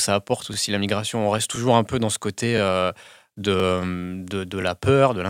ça apporte aussi la migration. On reste toujours un peu dans ce côté de, de, la peur, de